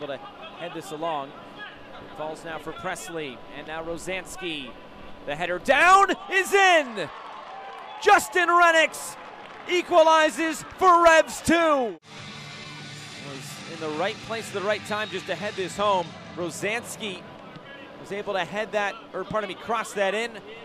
to head this along. Falls now for Presley, and now Rosansky. The header down is in. Justin Rennicks equalizes for Revs 2. Was in the right place at the right time just to head this home. Rosansky was able to head that, or pardon me, cross that in.